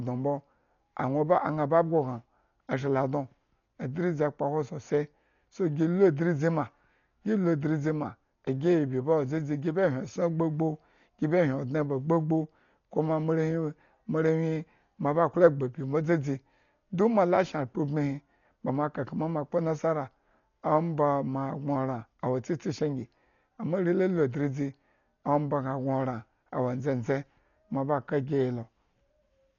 ba shri dno, adridzi kpohwo sosai, so gi lu adridzi ma, gi lu adridzi ma. egiyibi bawo dzadzi gi be hyenesson gbagbu, gi be hyen odne ba gbagbu, kuma moarewhi, moarewhi, moarewhi ba klo egba gi dzadzi du mala shen akpro ubmmihi bama kakama mo kpo nasara, omba magño oran awo tsitsi sha ngi, ama are la lu adridzi omba gña gño oran awo ndzendze kuma ba ka geyi lo.